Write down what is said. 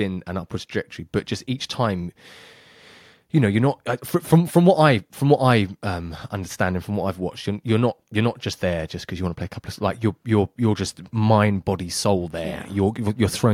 been an upward trajectory. But just each time, you know you're not uh, from from what I from what I um, understand and from what I've watched you're, you're not you're not just there just because you want to play a couple of like you're you're you're just mind body soul there yeah. you're you're throwing